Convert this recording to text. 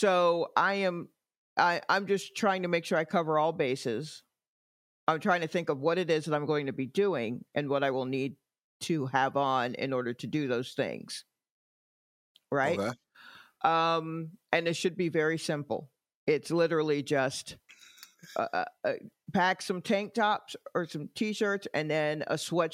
so I am I, I'm just trying to make sure I cover all bases. I'm trying to think of what it is that I'm going to be doing and what I will need to have on in order to do those things. Right? Okay. Um, and it should be very simple. It's literally just uh, uh, uh pack some tank tops or some t shirts and then a sweatshirt